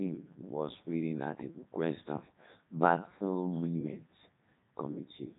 Hymn" was written at the request of the Battle Monument Committee.